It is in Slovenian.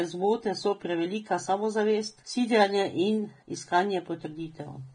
zmote so prevelika samozavest, sidranje in iskanje potrditev.